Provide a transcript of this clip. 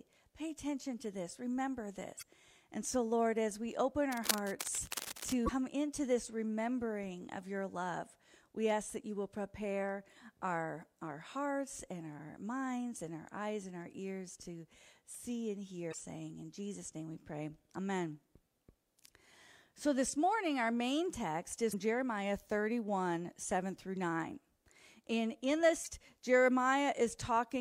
pay attention to this. Remember this." And so, Lord, as we open our hearts to come into this remembering of your love. We ask that you will prepare our, our hearts and our minds and our eyes and our ears to see and hear saying. In Jesus' name we pray. Amen. So this morning, our main text is Jeremiah 31 7 through 9. And in this Jeremiah is talking